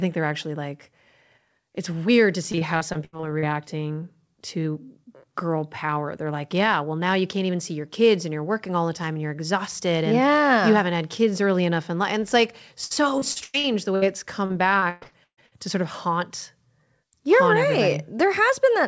think they're actually like it's weird to see how some people are reacting to girl power. They're like, yeah, well, now you can't even see your kids and you're working all the time and you're exhausted and yeah. you haven't had kids early enough. And, and it's like so strange the way it's come back to sort of haunt. Yeah, haunt right. Everybody. There has been that